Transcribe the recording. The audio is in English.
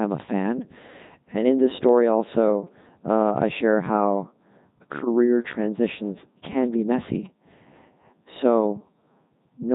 I'm a fan. And in this story, also, uh, I share how career transitions can be messy. So